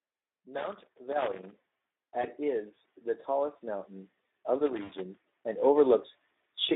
Mount Valin at is the tallest mountain of the region, and overlooks